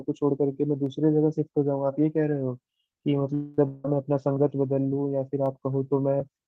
को छोड़ करके मैं दूसरे जगह शिफ्ट हो जाऊँ आप ये कह रहे हो कि मतलब मैं अपना संगत बदल लूं या फिर आप कहो तो मैं